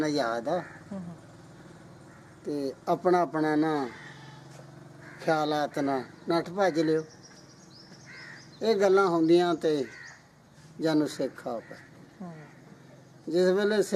ਆਜ਼ਾਦ ਆ ਤੇ ਆਪਣਾ ਆਪਣਾ ਨਾ ਖਿਆਲਾਤ ਨਾ ਨੱਠ ਭੱਜ ਲਿਓ ਇਹ ਗੱਲਾਂ ਹੁੰਦੀਆਂ ਤੇ ਜਾਨੂੰ ਸਿੱਖ ਆਪ ਜਿਸ ਵੇਲੇ